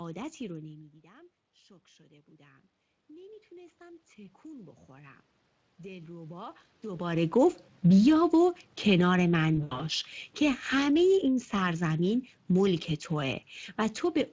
سعادتی رو نمیدیدم شک شده بودم نمیتونستم تکون بخورم دلربا دوباره گفت بیا و کنار من باش که همه این سرزمین ملک توه و تو به